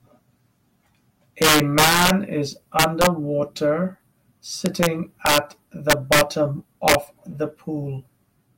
a man is underwater sitting at the bottom of the pool